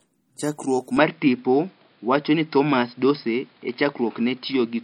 Chakruok mar tipo wacho ni Thomas Dowse e chakruok ne otiyo gi